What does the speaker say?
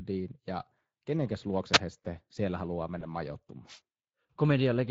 ja kenenkäs luokse he sitten siellä haluaa mennä majoittumaan. Komedian